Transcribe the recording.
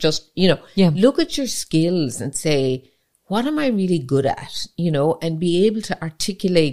just, you know, yeah. look at your skills and say, what am I really good at? You know, and be able to articulate